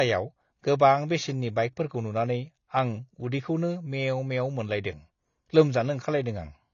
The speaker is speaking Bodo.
गलायाव गोबां बेसेननि बाइकफोरखौ नुनानै आं उदैखौनो मेव-मेव मोनलायदों। लोमजानो ओंखारलायदों आं।